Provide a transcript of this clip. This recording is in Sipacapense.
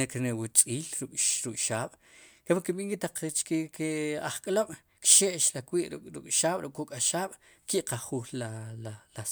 ne wu tz'iil ruk'xaab' kepli kinb'iij nk'i chku taq ajk'lob' kxe'xrik wi' ruk' xaab' ruk'kok'axaab' ke'qajuul la, la